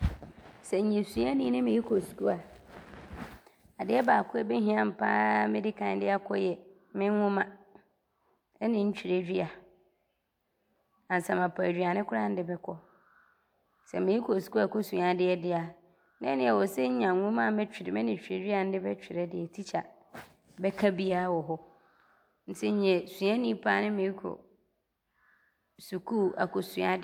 Sɛ nyɛ suani ne meekɔ sukuu a, adeɛ baako a ɔbɛhiam pa ara mɛdi kan de akɔ yɛ me nwoma ɔne ntwerɛdua ansa mafa aduane koraa a nde bɛkɔ. Sɛ meekɔ sukuu aakɔsua adeɛ deɛ a, nneɛ ɔwɔ sɛ nnya nwoma a mɛtwerɛ mu ɔne twerɛdua a nde bɛtwerɛ deɛ tikya bɛka biaa wɔ hɔ. Nti nyɛ suani pa ara ne meekɔ sukuu aakɔsua